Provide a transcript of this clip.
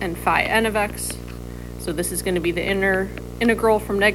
and phi n of x. So this is going to be the inner integral from